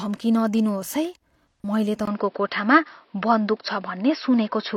धम्की नदिनुहोस् है। मैले त उनको कोठामा बन्दुक छ भन्ने सुनेको छु।